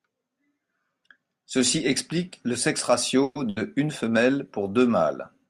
Ceci explique le sex-ratio de une femelle pour deux mâles.